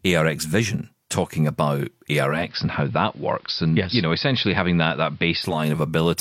ARX Vision talking about ARX and how that works, and yes. you know, essentially having that that baseline of ability